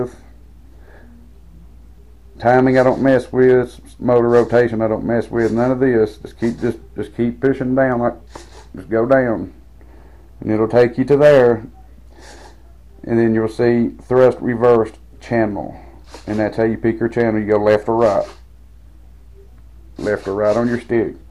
timing I don't mess with, motor rotation I don't mess with, none of this. Just keep just just keep pushing down like just go down. And it'll take you to there. And then you'll see thrust reversed channel. And that's how you pick your channel. You go left or right. Left or right on your stick.